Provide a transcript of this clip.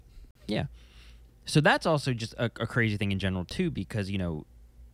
yeah. yeah. So that's also just a, a crazy thing in general too, because you know